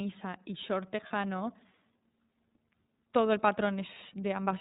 camisa y short tejano, todo el patrón es, de ambas